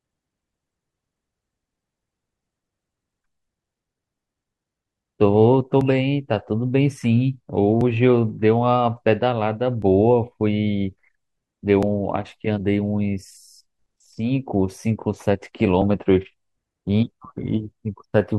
Tô, tô bem, tá tudo bem sim. Hoje eu dei uma pedalada boa, fui, deu um, acho que andei uns cinco, cinco, 7 quilômetros e 5, 7